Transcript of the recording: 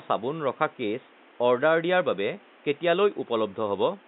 চাবোন ৰখা case order দিয়াৰ বাবে কেতিয়ালৈ উপলব্ধ হ'ব?